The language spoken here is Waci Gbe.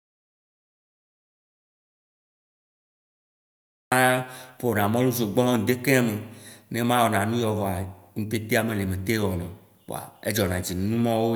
ƒona mɔlu zogbɔ ŋdekĩyi me, ne ma wɔna nu yawo, voa ŋtetea meli me tem wɔnɛ o voa edzɔ na dzi numawoe